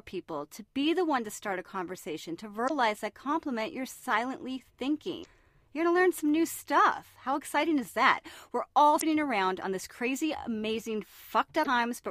people, to be the one to start a conversation, to verbalize that compliment you're silently thinking. You're going to learn some new stuff. How exciting is that? We're all spinning around on this crazy, amazing, fucked up times, but